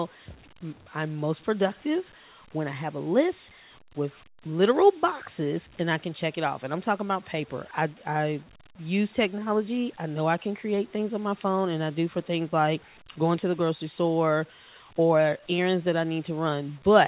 I'm most productive when I have a list with literal boxes and I can check it off. And I'm talking about paper. I, I use technology. I know I can create things on my phone, and I do for things like going to the grocery store or errands that I need to run. But